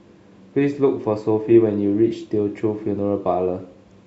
please look for Sophie when you reach Teochew Funeral Parlour